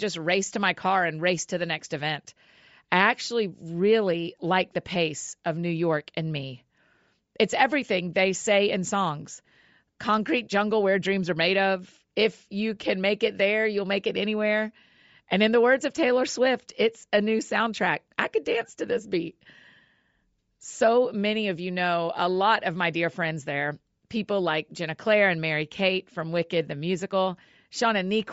just race to my car and race to the next event. I actually really like the pace of New York and me. It's everything they say in songs concrete jungle where dreams are made of. If you can make it there, you'll make it anywhere. And in the words of Taylor Swift, it's a new soundtrack. I could dance to this beat. So many of you know a lot of my dear friends there. People like Jenna Claire and Mary Kate from Wicked the Musical, Shauna Niequist